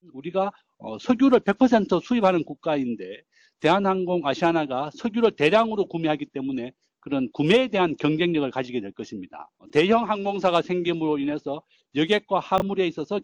우리가 어, 석유를 100% 수입하는 국가인데 대한항공 아시아나가 석유를 대량으로 구매하기 때문에 그런 구매에 대한 경쟁력을 가지게 될 것입니다. 대형 항공사가 생김으로 인해서 여객과 화물에 있어서